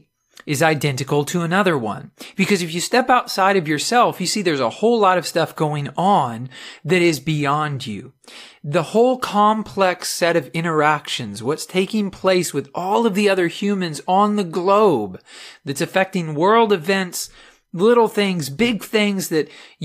is identical to another one. Because if you step outside of yourself, you see there's a whole lot of stuff going on that is beyond you. The whole complex set of interactions, what's taking place with all of the other humans on the globe that's affecting world events, little things, big things that